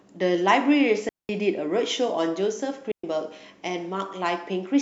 the library recently did a roadshow on Joseph Grimberg and Mak Lai Peng